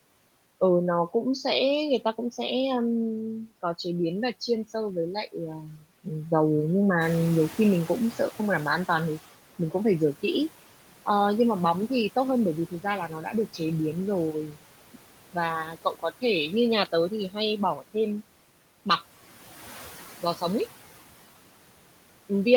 ừ nó cũng sẽ người ta cũng sẽ um, có chế biến và chiên sâu với lại ờ, dầu nhưng mà nhiều khi mình cũng sợ không đảm bảo an toàn thì mình cũng phải rửa kỹ Ờ, nhưng mà bóng thì tốt hơn bởi vì thực ra là nó đã được chế biến rồi và cậu có thể như nhà tớ thì hay bỏ thêm mặc giò sống ý viên